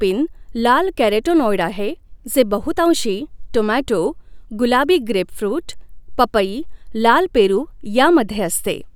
लाल कॅरोटेनॉइड आहे जे बहुतांशी टोमॅटो गुलाबी ग्रेपफृट पपई लाल पेरू यामध्ये असते.